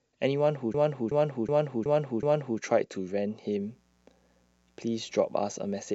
anyone who tried to rent him please drop us A message to inform us